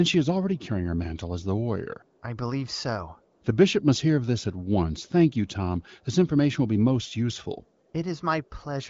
she is already carrying her mantle as the warrior. I believe so. The bishop must hear of this at once. Thank you, Tom. This information will be most useful. It is my pleasure